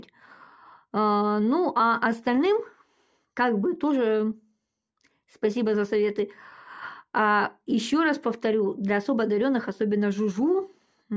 А, ну, а остальным как бы тоже спасибо за советы. А еще раз повторю, для особо одаренных, особенно Жужу,